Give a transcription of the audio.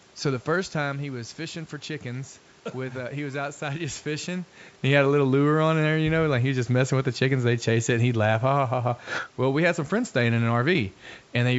so the first time he was fishing for chickens with uh, he was outside just fishing and he had a little lure on there, you know, like he was just messing with the chickens. They chase it and he'd laugh, ha ha ha. ha. Well, we had some friends staying in an RV and